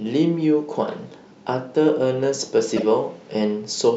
Lim Yew Kuan Arthur Ernest Percival and